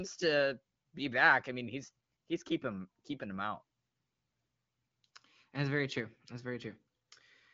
to be back. I mean, he's he's keeping keeping him out. That's very true. That's very true.